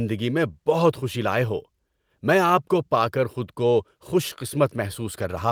زندگی میں بہت خوشی لائے ہو۔ میں آپ کو پا کر خود کو خوش قسمت محسوس کر رہا